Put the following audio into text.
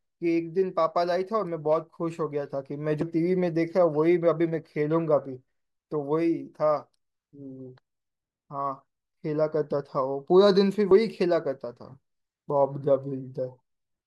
कि एक दिन पापा लाई था और मैं बहुत खुश हो गया था कि मैं जो टीवी में देख रहा हूँ वही मैं- अभी मैं खेलूंगा भी तो वही था हम्म, हाँ खेला करता था वो पूरा दिन फिर वही खेला करता था बॉब द बिल्डर